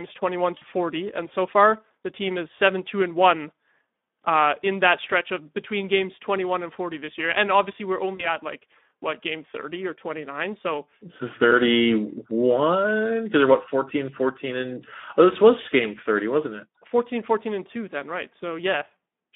21 40. And so far, the team is 7 2 and 1 uh, in that stretch of between games 21 and 40 this year. And obviously, we're only at like what game 30 or 29 so this is 31 because they're what 14 14 and oh this was game 30 wasn't it 14 14 and 2 then right so yeah